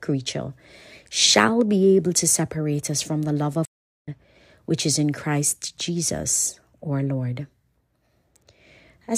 creature shall be able to separate us from the love of which is in Christ Jesus, our Lord. Has